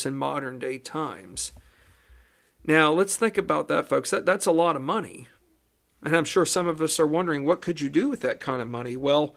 in modern day times. Now, let's think about that, folks. That, that's a lot of money. And I'm sure some of us are wondering what could you do with that kind of money? Well,